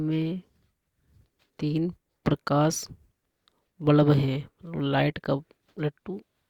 में तीन प्रकाश बल्ब हे लाइट के लट्टू